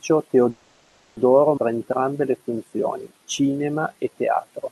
Teodoro mostra entrambe le funzioni: cinema e teatro.